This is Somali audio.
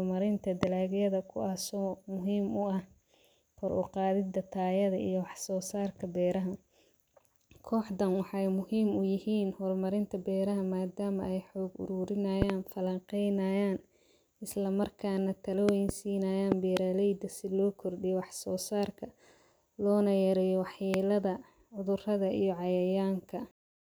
horumarinta dalaalkayada kuwaasoo muhiim u ah faruuqaadida taayada iyo waxsoo sarka beeraha. Kooxdaan waxay muhiim u yihiin hormarinta beeraha maadaama ay xoog uruurinayaan, falanqeynaayaan isla markaan natalo insiinaayaan beeraleyda si loo kordhiyo wax soo sarka loona yaryee waxyiiyadda, udurada iyo cayayaanka.